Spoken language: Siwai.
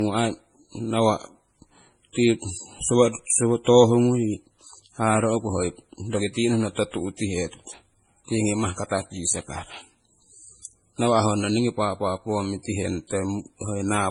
aii nawa' tii suwa toohuungu yii haarohkuh hoi roki tii nohno totu' tihetute tii ngii mahkata kisakaro. Nawa' honno ningi papa poong mitihe nutee hoii naaku,